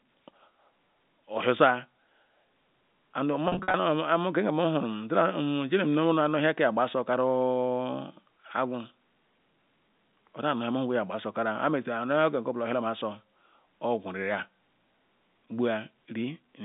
orhiosia and nmaka nhekam mohuru nchelem nu anuh kam nu gba asor carry agwu oda nhemeji gba asor kari-a obu nha kem kenu kobula oyor gwuriri-a gbu-a ri